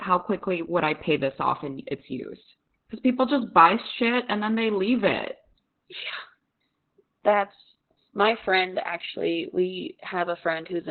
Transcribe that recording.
how quickly would I pay this off in its use? Because people just buy shit and then they leave it. Yeah. That's my friend actually we have a friend who's